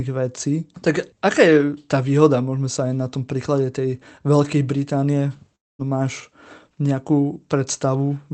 vecí. Tak aká je tá výhoda? Môžeme sa aj na tom príklade tej Veľkej Británie, máš nejakú predstavu,